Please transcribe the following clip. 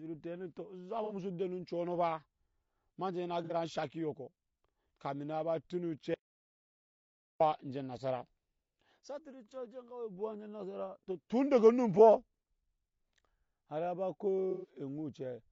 zhuru tɛɛ ai to ozapɔ musu den oncuɔ nɔ baa ma je yen ageraŋ enshaŋki eyɔkɔ kamin naba anasara sa ti nu ocɛ je ngwaya abwaa enasara to tun dege onumpɔ awa ba ko enu ocɛɛ